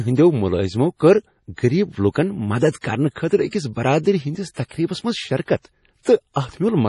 ہٕنٛدٮ۪و ملٲزِمو کٔر غٔریٖبن لوکن مدتھ کرنہٕ خٲطرٕ أکس برادری ہندِس تقریبس منٛز شرکت تہٕ اتھ مِیوٗل